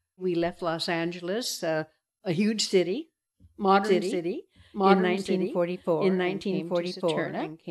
We left Los Angeles, uh, a huge city, modern city, in 1944 and came to Saturna.